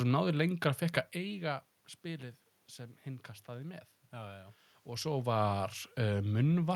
sem náðu lengra fekk að eiga spilið sem hinn kastaði með já, já, já. og svo var uh, munnvarp